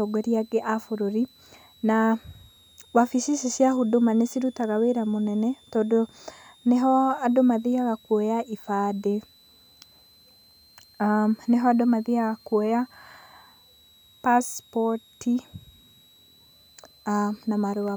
atongoroia angĩ a bũrũrĩ na wabici ici cia Huduma nĩ cirutaga wĩra mũnene tondũ nĩho andũ mathiaga kuoya ibandĩ, nĩho andũ mathiaga kuoya passport na marũa